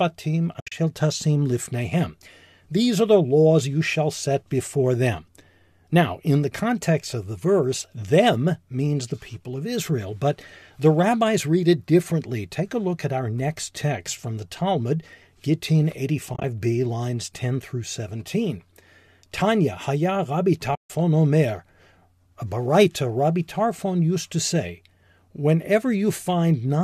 hamishpatim ashel tasim lifnehem. These are the laws you shall set before them. Now, in the context of the verse, them means the people of Israel, but the rabbis read it differently. Take a look at our next text from the Talmud, Gittin 85b, lines 10 through 17. Tanya Haya Rabbi Tarfon Omer, a Baraita Rabbi Tarfon used to say, Whenever you find non